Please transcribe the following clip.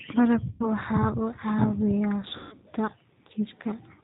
Malabka waxa uu caawiyaa sunta jirka.